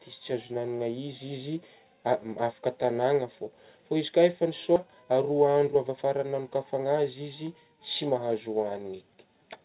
izy tsy azo inanagna izy izy a-afaka tagnagna fô ,fô izy ka efa nisôkatra aroa andro afara nanokafgnazy izy tsy mahazo hoanigna eky.